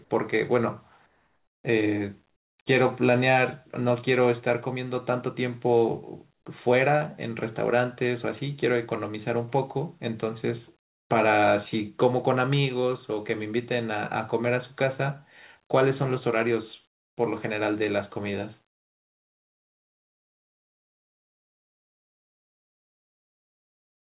porque, bueno, eh, quiero planear, no quiero estar comiendo tanto tiempo fuera en restaurantes o así, quiero economizar un poco, entonces para si como con amigos o que me inviten a, a comer a su casa, ¿cuáles son los horarios por lo general de las comidas?